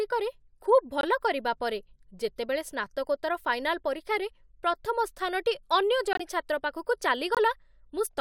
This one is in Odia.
ଖୁବ୍ ଭଲ କରିବା ପରେ, ଯେତେବେଳେ ସ୍ନାତକୋତ୍ତର ଫାଇନାଲ ପରୀକ୍ଷାରେ ପ୍ରଥମ ସ୍ଥାନଟି ଅନ୍ୟ ଜଣେ ଛାତ୍ର ପାଖକୁ ଚାଲିଗଲା, ମୁଁ